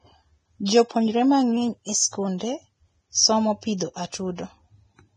jopuonjre mangeny e skunde somo pidho atudo